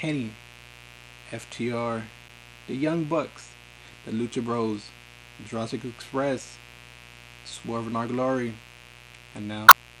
Kenny, FTR, The Young Bucks, The Lucha Bros, Jurassic Express, Swerve in Our Glory, and now